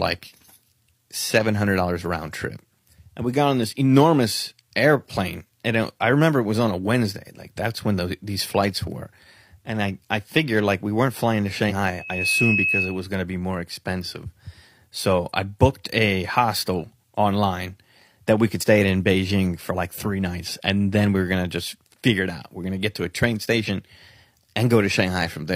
like $700 round trip. And we got on this enormous airplane. And I remember it was on a Wednesday. Like that's when those, these flights were and I, I figured like we weren't flying to Shanghai, I assumed because it was going to be more expensive. So I booked a hostel online that we could stay in Beijing for like three nights. And then we were going to just figure it out. We're going to get to a train station and go to Shanghai from